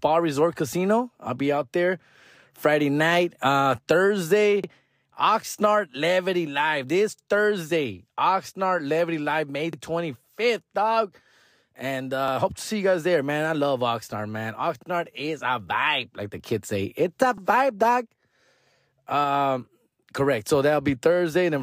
Resort Casino. I'll be out there Friday night. Uh, Thursday, Oxnard Levity Live. This Thursday, Oxnard Levity Live, May 25th, dog. And uh, hope to see you guys there, man. I love Oxnard, man. Oxnard is a vibe, like the kids say. It's a vibe, dog. Um, correct. So that'll be Thursday, and then